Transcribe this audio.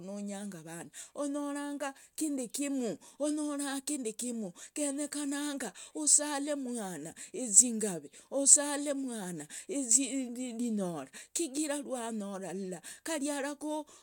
vononyanga avana, onyoranga kindi kimu? Genyekananga usale mwana zingavi, usale mwana rinyora kigira rwanyora kari